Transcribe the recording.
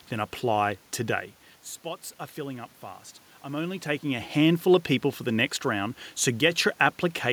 then apply today. Spots are filling up fast. I'm only taking a handful of people for the next round, so get your application